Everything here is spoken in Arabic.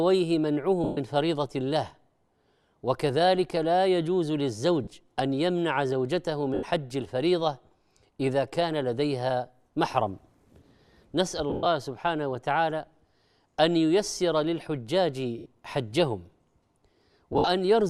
لابويه منعه من فريضه الله وكذلك لا يجوز للزوج ان يمنع زوجته من حج الفريضه اذا كان لديها محرم نسال الله سبحانه وتعالى ان ييسر للحجاج حجهم وان